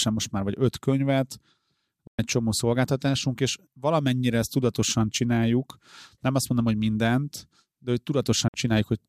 most már vagy öt könyvet, van egy csomó szolgáltatásunk, és valamennyire ezt tudatosan csináljuk. Nem azt mondom, hogy mindent, de hogy tudatosan csináljuk, hogy